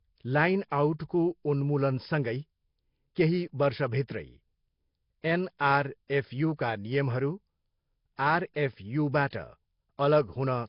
line आउटको उन्मूलनसँगै केही वर्षभित्रै एनआरएफयुका नियमहरू आरएफयुबाट अलग हुन